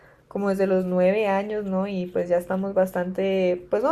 como desde los nueve años, ¿no? Y pues ya estamos bastante, pues no